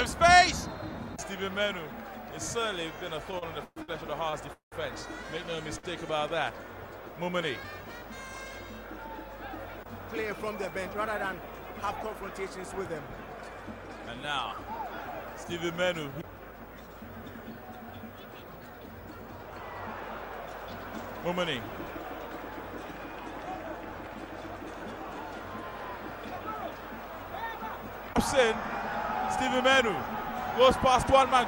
space. Steven Menu has certainly been a thorn in the flesh of the Hearts defence. Make no mistake about that. Mumuni. Play from the bench rather than have confrontations with them. And now, Steven Menu. Mumuni. Thompson Steven Menu goes past one man,